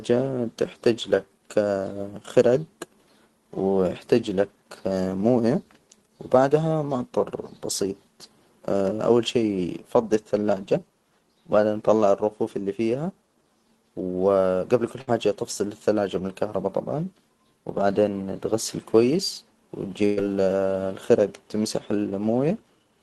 تحتاجلك خرج ويحتاج لك موية. وبعدها ما اضطر بسيط. أول شي فض الثلاجة وبعدين طلع الرفوف اللي فيها و جبل كل حاجة تفصل الثلاجة من الكهرباء طبعا وبعدين تغسل كويس وتجيب ال الخرج تمسح المويه